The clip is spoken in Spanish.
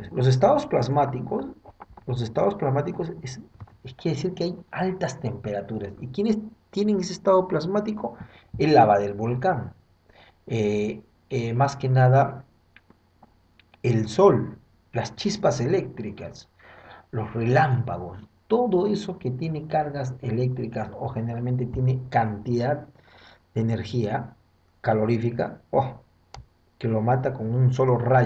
los estados plasmáticos, los estados plasmáticos es, es quiere decir que hay altas temperaturas. ¿Y quiénes tienen ese estado plasmático? El lava del volcán. Eh, eh, más que nada, el sol, las chispas eléctricas, los relámpagos, todo eso que tiene cargas eléctricas o generalmente tiene cantidad de energía calorífica, o oh, que lo mata con un solo rayo